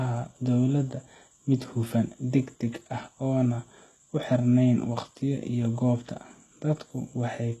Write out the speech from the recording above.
dowladda mid hufan, degdeg ah, oo aan ku xirnayn waqtiga iyo goobta. Dadku waxay